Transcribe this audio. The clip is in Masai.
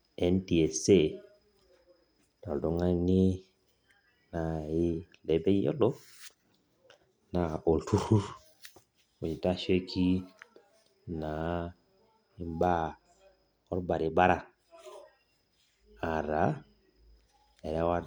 ntsa toltungani nai lemeyiolo na olturur na outasheki mbaa orbaribara a enapata